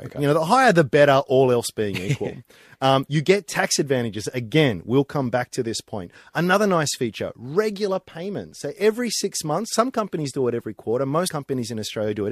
rate. Okay. You know, the higher the better, all else being equal. um, you get tax advantages. Again, we'll come back to this point. Another nice feature regular payments. So every six months, some companies do it every quarter, most companies in Australia do it